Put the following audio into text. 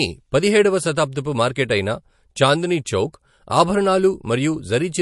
పదిహేడవ శతాబ్దపు మార్కెట్ అయిన చాందినీ చౌక్, ఆభరణాలు మరియు జరీ